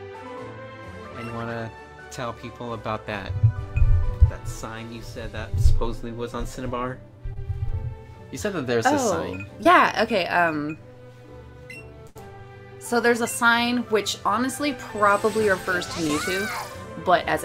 tell people about that that sign you said that supposedly was on Cinnabar? You said that there's oh, a sign. Yeah, okay, um so there's a sign which honestly probably refers to Mewtwo, but as